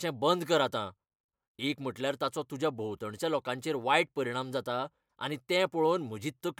बंद कर आतां. एक म्हटल्यार ताचो तुज्या भोंवतणच्या लोकांचेर वायट परिणाम जाता आनी तें पळोवन म्हजी तकली